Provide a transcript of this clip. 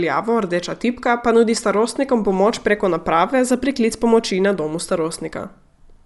daljavo Rdeča tipka pa nudi starostnikom pomoč preko naprave za priklic pomoči na domu starostnika.